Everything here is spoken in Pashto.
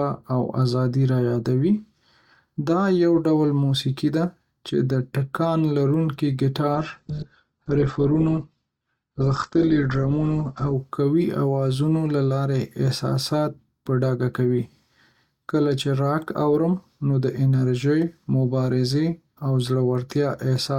او ازادۍ رايادوي. دا یو ډول موسیقي ده چې د ټکان لرونکي ګیټار رېفونو، غښتلي ډرمونو، او قوي آوازونو له لارې احساسات په ډاګه کوي. کله چې راک واورم، نو د انرژۍ، مبارزې، او زړورتیا احساس